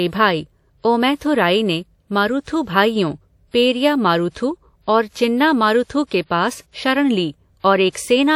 भाई, ओमैथुराई ने मारुथु भाइयों, पेरिया मारुथु और चिन्ना मारुथु के पास शरण ली और एक सेना